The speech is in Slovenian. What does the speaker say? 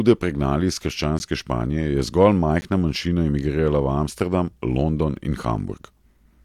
Jude pregnali iz krščanske Španije, je zgolj majhna manjšina imigrirala v Amsterdam, London in Hamburg.